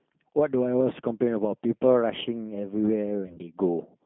what do I always complain about people rushing every where when they go